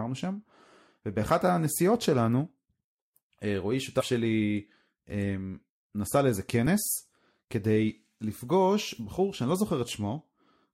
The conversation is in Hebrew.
שם. ובאחת הנסיעות שלנו אה, רועי שותף שלי נסע לאיזה כנס כדי לפגוש בחור שאני לא זוכר את שמו,